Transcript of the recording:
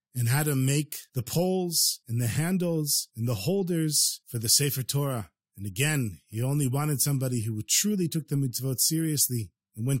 and had him make the poles and the handles and the holders for the Sefer Torah. And again, he only wanted somebody who truly took the mitzvot seriously and went